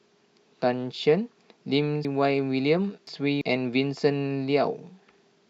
Tan Shen Lim Siew Wai William and Vincent Leow